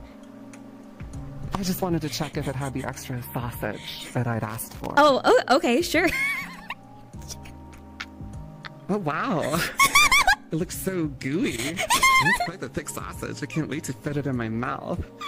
I just wanted to check if it had the extra sausage that I'd asked for. Oh, oh okay, sure. oh, wow. it looks so gooey. It's quite the thick sausage. I can't wait to fit it in my mouth.